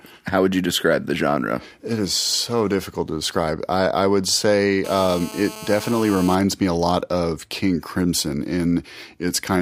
How would you describe the genre? It is so difficult to describe. I, I would say um, it definitely reminds me a lot of King Crimson in its kind